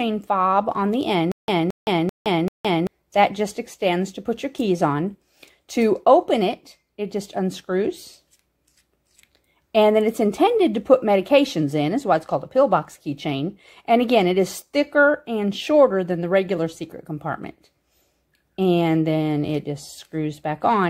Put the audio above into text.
fob on the end that just extends to put your keys on. To open it, it just unscrews. And then it's intended to put medications in, is why it's called a pillbox keychain. And again, it is thicker and shorter than the regular secret compartment. And then it just screws back on